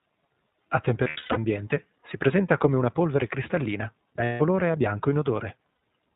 A temperatura ambiente si presenta come una polvere cristallina da incolore a bianco inodore.